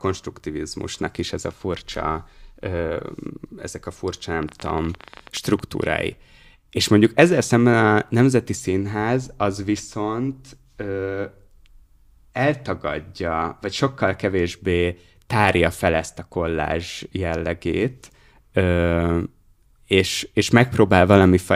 konstruktivizmusnak is ez a furcsa, ö, ezek a furcsa, nem tudom, struktúrái. És mondjuk ezzel szemben a Nemzeti Színház az viszont ö, eltagadja, vagy sokkal kevésbé tárja fel ezt a kollázs jellegét, ö, és, és megpróbál valami